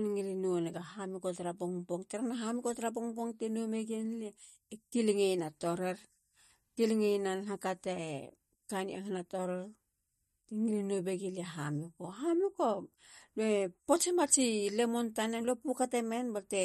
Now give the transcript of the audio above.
ron ngilin no nega hamioko tara bongbong. tara naha hamioko tara bongbong te no megen lia. e kilingena torir. kilingeyena nahaka te kane yahana torir. te ngilin no begilia hamioko. a hamioko. lue pots nema tsi lemon tanen. lue pu katemen balute